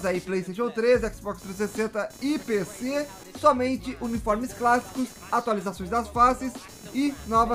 aí PlayStation 3, Xbox 360 e PC, somente uniformes clássicos, atualizações das faces e novas